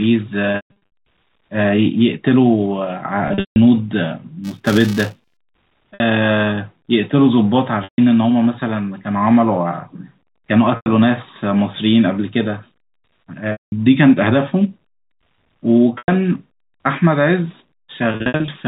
آه، ي- يقتلوا آه، ع- جنود آه، مستبدة آه، يقتلوا ضباط عارفين إن هما مثلا كانوا عملوا كانوا قتلوا ناس مصريين قبل كده آه، دي كانت أهدافهم وكان أحمد عز شغال في